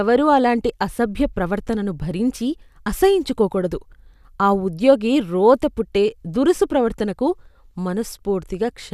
ఎవరూ అలాంటి అసభ్య ప్రవర్తనను భరించి, అసహ్యించుకో కూడదు. ఆ ఉద్యోగి రోతపుట్టే, దురుసు ప్రవర్తనకు మనస్ఫూర్తిగా